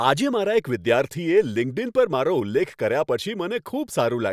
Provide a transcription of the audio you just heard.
આજે મારા એક વિદ્યાર્થીએ લિંક્ડઈન પર મારો ઉલ્લેખ કર્યા પછી મને ખૂબ સારું લાગ્યું.